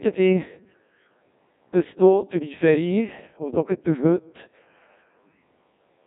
dich, dass du durch die Serie und auch durch heute